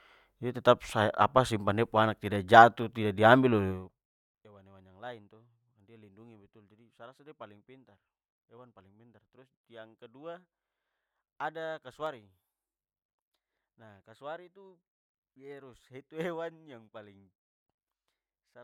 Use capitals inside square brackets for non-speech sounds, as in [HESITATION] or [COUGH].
De tetap [UNINTELLIGIBLE] [HESITATION] simpan de pu anak tidak jatuh. tidak diambil oleh hewan-hewan yang lain to, de lindungi betul. Sa rasa de paling pintar hewan paling pintar-. Trus yang kedua, ada kasuari. Nah, kasuari itu yerus [LAUGHS] itu hewan yang paling sa